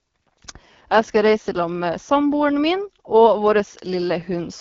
Jeg skal reise i lag med samboeren min og vårres lille hund